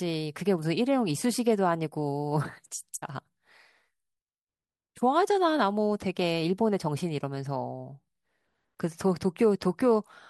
그게 무슨 일회용 이쑤시개도 아니고, 진짜. 좋아하잖아, 나무 되게, 일본의 정신 이러면서. 그래서 도, 도쿄, 도쿄,